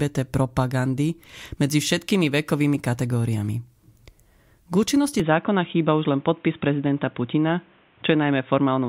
propagandy medzi všetkými vekovými kategóriami. K účinnosti zákona chýba už len podpis prezidenta Putina, čo je najmä formálnou